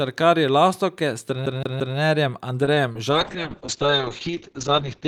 Košarkarji Lastovke s trenerjem Andrejem Žakljem ostajajo hit zadnjih